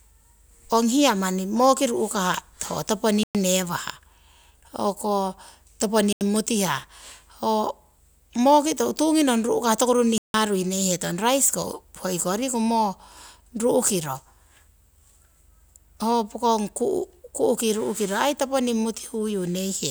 ong hiya manni mooki ru'kah manni ho toponing newah, hoko toponing mutihah. Ho mooki tuu nginong ru'kah toku runni harui neihetong, raisi ko hoi ko riku ru'kiro ho pokong ku' ki ru'kiro aii toponing mutihuyu neihetong.